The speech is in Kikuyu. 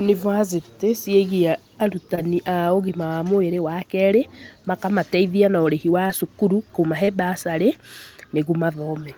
yunibacĩtĩ ciĩgiĩ arutani a ũgima wa mwĩrĩ. Wa kerĩ, makamateithia na ũrĩhi wa cukuru, kũmahe mbacarĩ nĩguo mathome.